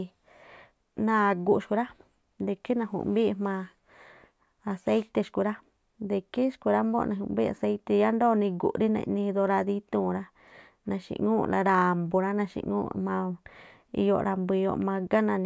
náa̱ aguꞌ xkhui̱ rá. De ikhí naju̱mbii̱ꞌ jmaa̱ aséite̱ xkhui̱ rá, de ikhí xkhui̱ rá, ámbóꞌ naju̱mbii̱ꞌ aséiti̱ yáá ndoo̱ niguꞌ rí neꞌni doradítúu̱n rá, naxi̱ŋuu̱ꞌla ra̱mbu̱ rá, naxi̱ŋuu̱ maa iyooꞌ ra̱mbu̱ iyooꞌ mágá nani̱